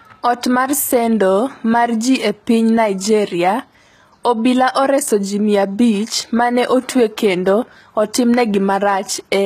Ot mar sendo mar ji e piny Naijeria: Obila oreso ji mia abich mane otwe kendo otimnegi marach e